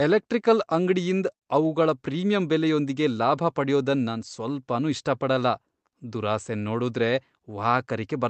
Electrical ಅಂಗ್ಡಿಯಿಂದ್ ಅವುಗಳ premium ಬೆಲೆಯೊಂದಿಗೆ ಲಾಭ ಪಡ್ಯೋದನ್ ನಾನ್ ಸ್ವಲ್ಪನೂ ಇಷ್ಟ ಪಡಲ್ಲ. ದುರಾಸೆನ್ ನೋಡುದ್ರೆ ವಾಕರಿಕೆ